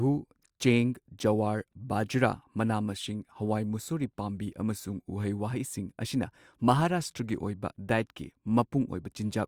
ꯆꯦꯡ, ꯖꯣꯋꯥꯔ, ꯕꯖ꯭ꯔꯥ, ꯃꯅꯥ ꯃꯁꯤꯡ, ꯍꯋꯥꯏ ꯃꯨꯁꯣꯔꯤ ꯄꯥꯝꯕꯤ ꯑꯃꯁꯨꯡ ꯎꯍꯩ ꯋꯥꯍꯩꯁꯤꯡ ꯑꯁꯤꯅ ꯃꯍꯥꯔꯥꯁꯇ꯭ꯔꯒꯤ ꯑꯣꯏꯕ ꯗꯥꯏꯠꯀꯤ ꯃꯄꯨꯡꯑꯣꯏꯕ ꯆꯤꯟꯖꯥꯛ